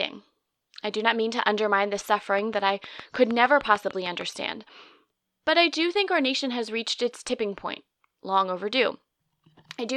I do not mean to undermine the suffering that I could never possibly understand. But I do think our nation has reached its tipping point, long overdue. I do